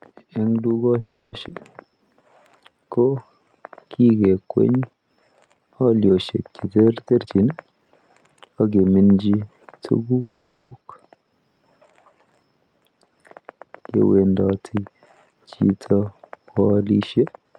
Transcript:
eng dukoshek ko kikekweny alyioshek cheterterchin akeminchi tukuk , yewendati chito koalishe